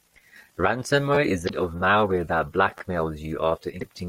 Ransomware is of malware that blackmails you after encrypting